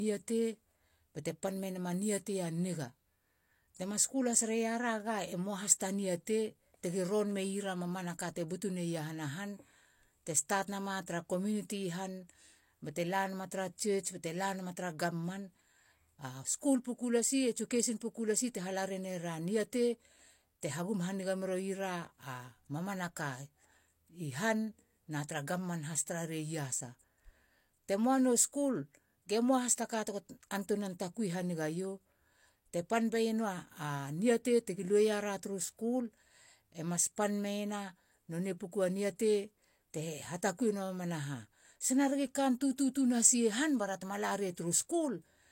niatei bate pan menama niatei a niga tena skul hasriara ga e moa has ta niatei tigi ron meiara mamana ka te butuni iahana han te start ma tara community bate lanama tara church bate lanama tara gaav man. a skul puku lasi. Education puku lasi te hala neiera niatei te hagum haniga merowi ra a mamana ka i han tara gav man has tarare iasa te muano skul ge moa hasta ka tego antunan takui haniga io. te pan beiena a niatei tigi lu romaneiara turu skul. e mas pan meiena. nonei puku lahas te hatakui e no a mamana ka. sana ragi kantutu tun has i han bara tena lari turu skul